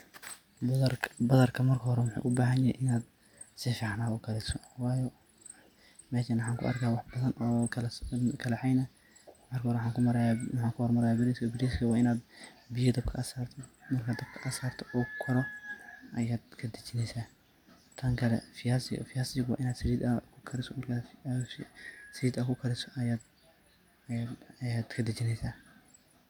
Badharka marka xore muxuu ubaxanyaxay inadh sifican adh ukariso, wayo meshan maxan kuarkixaya wax badan o kalasoconin kalaceyn axx, marka xore waxan kuxormarixayaa bariska, bariska wa inadh biya dabka adh sarto, marka dabka sarto u karoo ayadh kadajineysa, tankale wa viazi wa inadh salit kukarisoo ayadh kadhajineysaa.